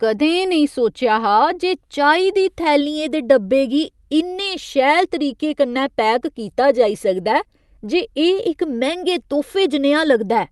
कदें नेईं सोचेआ हा जे चाही दी थैलियें दे डब्बे गी इन्ने शैल तरीके कन्नै पैक कीता जाई सकदा ऐ जे एह् इक मैंह्‌गे तोह्फे जनेहा लगदा ऐ।